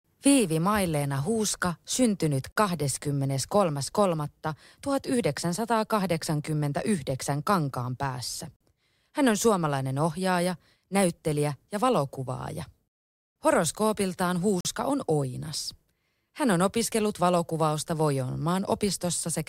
Viivi Maileena Huuska, syntynyt 23.3.1989 Kankaan päässä. Hän on suomalainen ohjaaja, näyttelijä ja valokuvaaja. Horoskoopiltaan Huuska on oinas. Hän on opiskellut valokuvausta Vojonmaan opistossa sekä